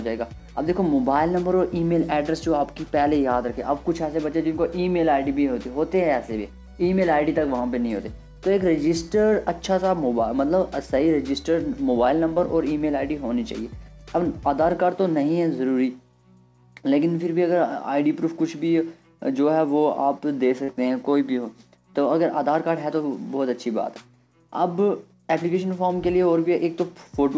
जाएगा अब देखो मोबाइल नंबर और ईमेल एड्रेस जो आपकी पहले याद रखे अब कुछ ऐसे बच्चे जिनको ईमेल आईडी भी होती होते हैं ऐसे भी ईमेल आईडी तक वहाँ पे नहीं होते तो एक रजिस्टर अच्छा सा मोबाइल मतलब सही रजिस्टर्ड मोबाइल नंबर और ईमेल आईडी होनी चाहिए अब आधार कार्ड तो नहीं है ज़रूरी लेकिन फिर भी अगर आईडी प्रूफ कुछ भी जो है वो आप दे सकते हैं कोई भी हो तो अगर आधार कार्ड है तो बहुत अच्छी बात है अब एप्लीकेशन फॉर्म के लिए और भी एक तो फ़ोटो